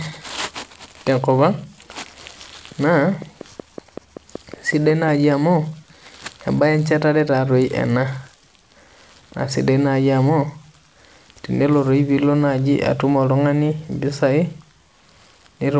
tenkop ang naa sidai amu mbae enjetare ena naa sidai amu tenilo naaji oltung'ani atum mpisai naitumoki